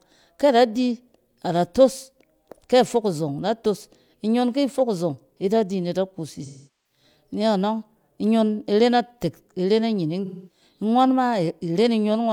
kɛ da di, ada toos kɛ afok izong tͻ na toos. Inyon ki ifok izong, ida di ni da kus ni Imi yͻng, anͻng. inyon iren atek iren annyining Nyͻn ma iren nyon